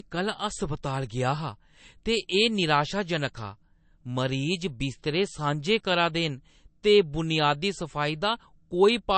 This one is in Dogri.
कल्ल अस्पताल गेआ हा ते एह् नराशाजनक हा। मरीज बिस्तरे सांझे करा दे न ते बुनियादी सफाई दा कोई